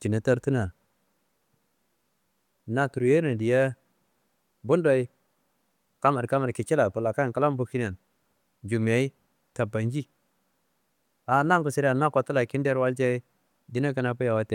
cina tartuna na turyoyina diya bundoye kammadi kammadi kicila ko lakan kla mbokinan nju meyi tabanci aa nangu sida na kotula ye kintu yero walciya dina kina kuya wette